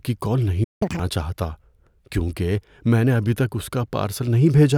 کی کال نہیں اٹھانا چاہتا کیونکہ میں نے ابھی تک اس کا پارسل نہیں بھیجا